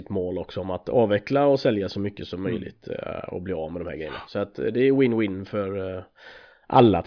mål också om att avveckla och sälja så mycket som mm. möjligt eh, och bli av med de här grejerna. Så att det är win-win för eh, alla